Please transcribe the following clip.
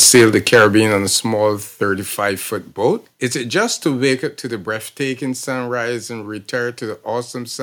sail the Caribbean on a small 35 foot boat? Is it just to wake up to the breathtaking sunrise and retire to the awesome